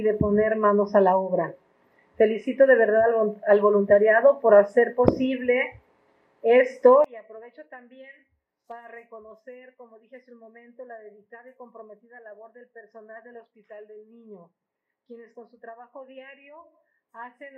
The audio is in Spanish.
de poner manos a la obra. Felicito de verdad al voluntariado por hacer posible esto y aprovecho también para reconocer, como dije hace un momento, la dedicada y comprometida labor del personal del Hospital del Niño, quienes con su trabajo diario hacen